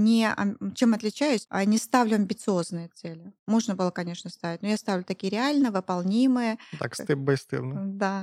не... Чем отличаюсь? А не ставлю амбициозные цели. Можно было, конечно, ставить, но я ставлю такие реально выполнимые. Так, степ-бай-степ. Да,